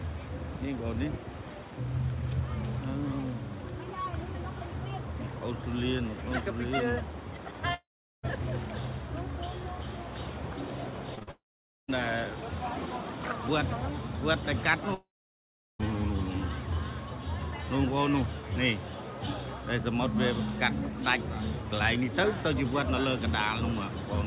នេះបងនេះអូស្ត្រាលីអូស្ត្រាលីដែលវត្តវត្តដែលកាត់នោះោះនោះបងប្អូននោះនេះដែលសមុទ្រវាកាត់ដាច់កន្លែងនេះទៅទៅជីវិតនៅលើកណ្ដាលនោះបងប្អូន